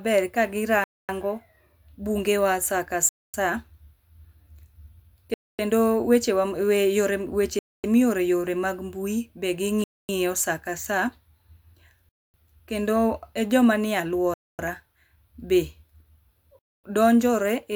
maber kagirango bunge wa saa ka saa kendo weche wa weche miore e yore mag mbui be ging’iyo saa ka saa kendo e joma nie aluora be donjore